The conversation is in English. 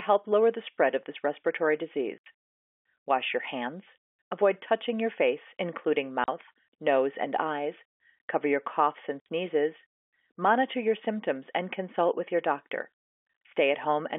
help lower the spread of this respiratory disease. Wash your hands, avoid touching your face, including mouth, nose, and eyes, cover your coughs and sneezes, monitor your symptoms, and consult with your doctor. Stay at home and